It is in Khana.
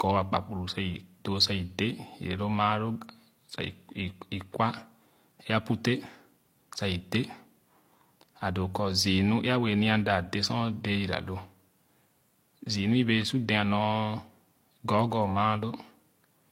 kɔɔ akpakpuru sa o doo sa i del yere loo maalo sa i i kwa aya apu teh sa i de’ a doo kɔ zii nu ē abee nia m da adē sor dɛɛ yira lo zii nu i bee su dɛan nor kɔɔkɔɔ maalo